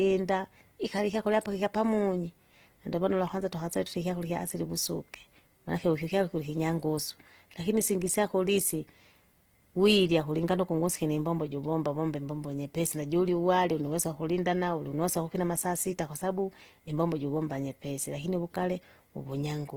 Ikale ikyakurya mpaka ikyapamunyi, na ndomaana ulwakwanza twakase tuti ikyakurya ikya asili uvusuke. Manake wuki ikyakurya ikinyangusu, lakini isingi isyakurya isi, wirya kulingana ukung'osike nimbombo juvomba vomba imbombo nyepesi najurya uwari unuwesa kulinda nawulu, ulinuwesa kukina masaa sita kwasabu, imbombo juvomba nyepesi, lakini uvugale, uvunyangusu.